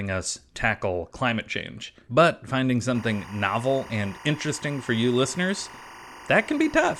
us tackle climate change. But finding something novel and interesting for you listeners, that can be tough.